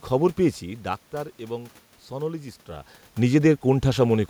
খবর পেয়েছি, ডাক্তার এবং সনোলজিস্টরা, নিজেদের কোণঠাসা মনে